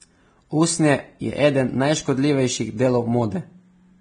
Usnje je eden najškodljivejših delov mode.